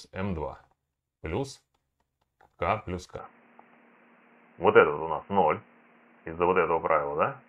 m2 плюс k плюс k. Вот этот у нас 0 из-за вот этого правила, да?